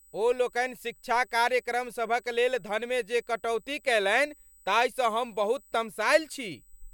ओ लोकनि शिक्षा कार्यक्रमसभक लेल धनमे जे कटौती कएलनि ताहिसँ हम बहुत तमसायल छी।